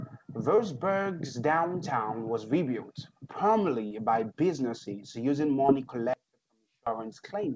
Roseburg's downtown was rebuilt, primarily by businesses using money collected insurance claims.